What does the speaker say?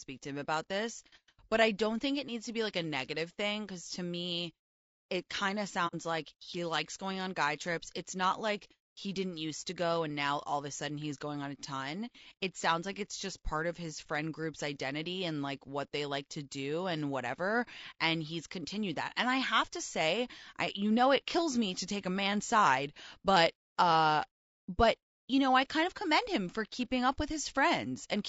speak to him about this but I don't think it needs to be like a negative thing because to me, it kind of sounds like he likes going on guy trips. It's not like he didn't used to go and now all of a sudden he's going on a ton. It sounds like it's just part of his friend group's identity and like what they like to do and whatever and he's continued that. And I have to say, I you know it kills me to take a man's side, but uh but you know, I kind of commend him for keeping up with his friends and